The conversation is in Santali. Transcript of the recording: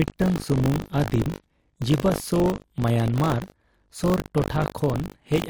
ᱢᱤᱫᱴᱟᱝ ᱥᱩᱢᱩᱝ ᱟᱹᱫᱤᱢ ᱡᱤᱵᱟᱥᱥᱚ ᱢᱟᱭᱟᱱᱢᱟᱨ ᱥᱳᱨ ᱴᱚᱴᱷᱟ ᱠᱷᱚᱱ ᱦᱮᱡ